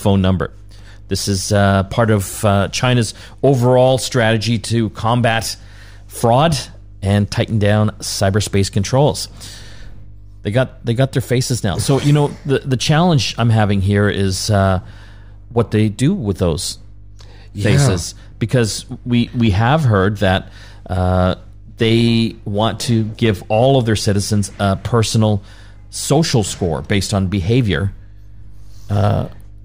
phone number. This is uh, part of China's overall strategy to combat fraud and tighten down cyberspace controls. They got they got their faces now. So you know the the challenge I'm having here is what they do with those faces. Yeah because we we have heard that uh, they want to give all of their citizens a personal social score based on behavior. Uh,